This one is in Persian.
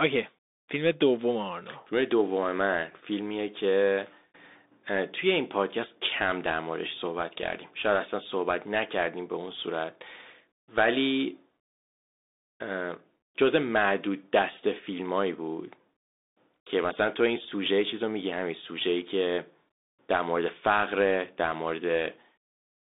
اوکی فیلم دوم آرنا فیلم دوم من فیلمیه که توی این پادکست کم در موردش صحبت کردیم شاید اصلا صحبت نکردیم به اون صورت ولی جز معدود دست فیلمایی بود که مثلا تو این سوژه چیز رو میگی همین سوژه ای که در مورد فقره در مورد